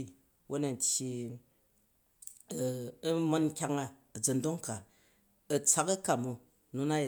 Wwon a tyyi, i i wwon a mon nkyang a, a̱ za̱ndung ka, atsak a kapn nu ayet